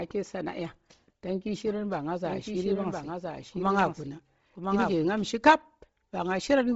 nake sanaye tang ki shiran ba nga za ashiiri bang, si kuma nga kuna ɗyi nu̱ ke gham shi kap ba nga shiran